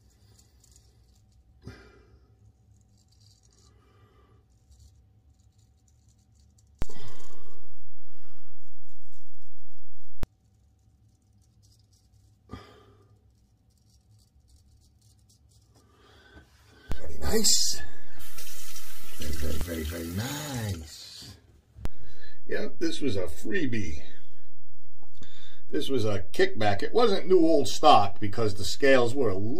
nice. Very, very, very, very nice. Yep, this was a freebie. This was a kickback. It wasn't new old stock because the scales were a